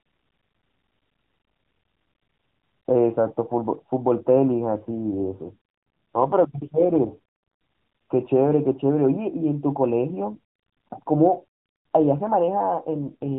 Exacto, fútbol, fútbol, tenis, así, eso. No, pero qué chévere, qué chévere, qué chévere. Oye, ¿y en tu colegio, cómo allá se maneja en, eh,